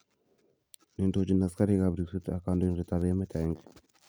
Nedochin asikarik kap ripset ab kondoidet ab emet 1.